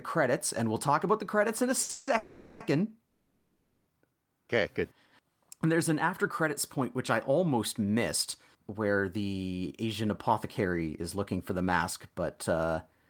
credits, and we'll talk about the credits in a second. Okay, good. And there's an after credits point which I almost missed, where the Asian apothecary is looking for the mask, but uh,